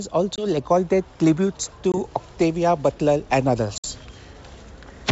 also recorded tributes to Octavia Butler and others.